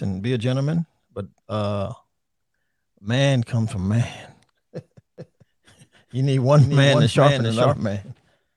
and be a gentleman. But uh Man come from man. you need one man to sharpen another man.